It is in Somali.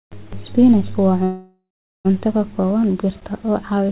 Spinachi waa cunto ka kooban birta oo caawisa